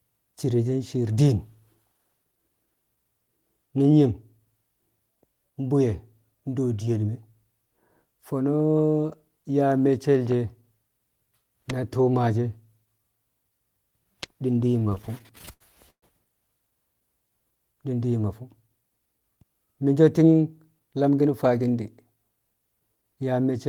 cire̱ she̱ shi̱i̱r di̱i̱n, mi̱ nyim bwiye ndewo di̱ye̱l me̱, fo̱no̱ yaa me̱cce̱ le̱ she̱ na tuu maashi̱ e̱ di̱ yum a fim e̱ di̱ yum a fim. Me so ti̱ng lamki̱n faaki̱n di̱, yaa meccel